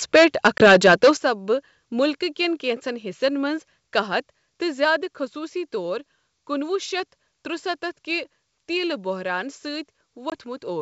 پٮ۪ٹھ اخراجاتو سببہٕ ،ملكہٕ كین كینژن حِصن منز قحط تہٕ زیٛادٕ خصوٗسی طور کُنوُہ شیتھ ترستتھ كہِ تیلہٕ بوہران سٕتۍ ووٚتھمُت